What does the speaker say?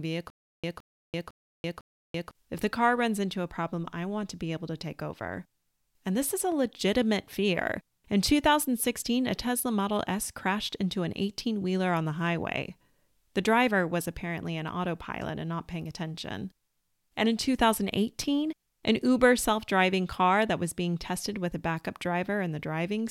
vehicles If the car runs into a problem, I want to be able to take over. And this is a legitimate fear. In 2016, a Tesla Model S crashed into an 18 wheeler on the highway. The driver was apparently an autopilot and not paying attention. And in 2018, an Uber self driving car that was being tested with a backup driver in the driving